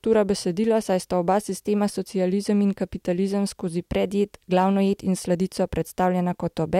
besedila, saj sta oba sistema, socializem in kapitalizem, skozi predjed, glavno jed in sladico, predstavljena kot